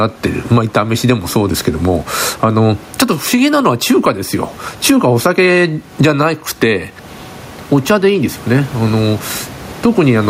なってる。まあ、炒飯でもそうですけども、あの、ちょっと不思議なのは中華ですよ。中華お酒じゃなくて、お茶でいいんですよね。あの、特にあ